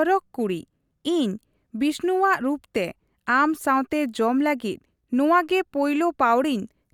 ᱪᱚᱨᱚᱠ ᱠᱩᱲᱤ, ᱤᱧ ᱵᱤᱥᱱᱩᱣᱟᱜ ᱨᱩᱯᱛᱮ, ᱟᱢ ᱥᱟᱶᱛᱮ ᱡᱚᱢ ᱞᱟᱹᱜᱤᱫ ᱱᱚᱣᱟ ᱜᱮ ᱯᱳᱭᱞᱳ ᱯᱟᱹᱣᱲᱤᱧ